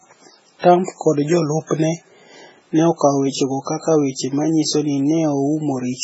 Tump kod jolupni e kawo wechego kaka weche ma niyiso nii ni e oumo richo.